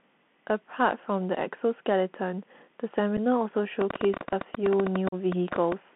apart from the exoskeleton the seminar also showcased a few new vehicles